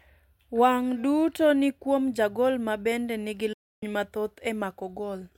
wang' duto ni kuom jagol ma bende ni gi mathoth e mako gol.